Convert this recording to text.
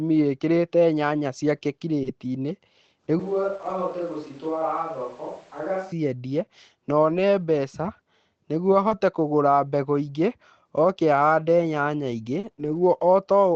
wĩkĩrite nyanya ciake kirĩtiinĩ nĩguo ahaote gũcitwara thoko agaciendie na one mbeca nĩguo ahote kũgũra mbegũ ingĩ oke ahande nyanya ingĩ nĩguo otoũ